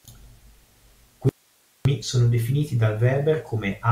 Questi ultimi sono definiti dal Weber come